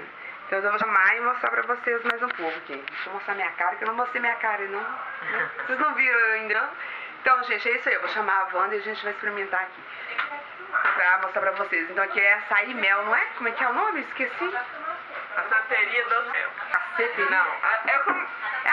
Então eu vou chamar e mostrar pra vocês mais um pouco aqui. Deixa eu mostrar minha cara, que eu não mostrei minha cara, não. Vocês não viram ainda, não? Então, gente, é isso aí. Eu vou chamar a Wanda e a gente vai experimentar aqui. Pra mostrar pra vocês. Então aqui é açaí mel, não é? Como é que é o nome? Esqueci. Açateria doce mel. Aceteria? Não. É como... É